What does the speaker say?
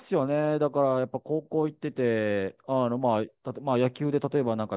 すよね。だから、やっぱ高校行ってて、あの、まあ、たとまあ、野球で例えばなんか